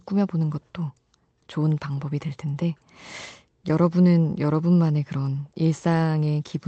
꾸며보는 것도 좋은 방법이 될 텐데, 여러분은 여러분만의 그런 일상의 기분을